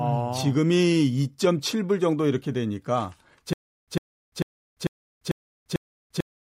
아. 지금이 2.7불 정도 이렇게 되니까